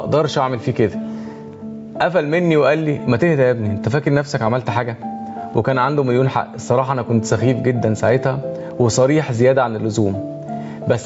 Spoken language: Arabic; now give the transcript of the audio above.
اقدرش اعمل فيه كده قفل مني وقال لي ما تهدى يا ابني انت فاكر نفسك عملت حاجه وكان عنده مليون حق الصراحه انا كنت سخيف جدا ساعتها وصريح زياده عن اللزوم بس